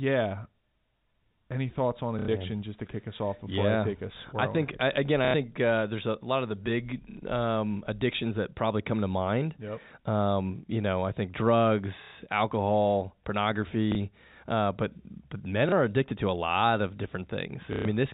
yeah, any thoughts on addiction yeah. just to kick us off before yeah. I take us? I think I, again, I think uh, there's a lot of the big um, addictions that probably come to mind. Yep. Um, you know, I think drugs, alcohol, pornography. Uh, but but men are addicted to a lot of different things. Yeah. mean, this